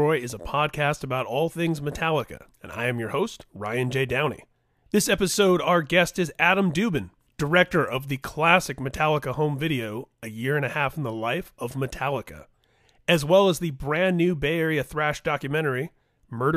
is a podcast about all things Metallica, and I am your host, Ryan J. Downey. This episode, our guest is Adam Dubin, director of the classic Metallica home video, A Year and a Half in the Life of Metallica, as well as the brand new Bay Area thrash documentary, Murder